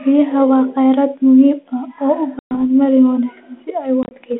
Biyaha waa kheyraad muhiim ah oo u baahan maarayn wanaagsan si ay u adkeysato.